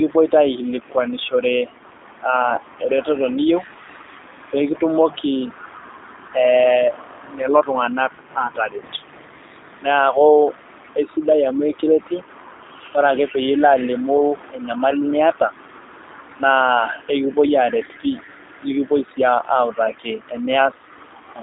kipuoi pekitumoki kulo tunganak qtaret neaku esidai amu ekireti nikipuoi autaki enias